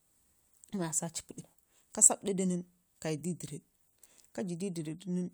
massaci pədək, ka sabɗidu nən kayi du ii jərəɗ ka jidu ii dərəd nən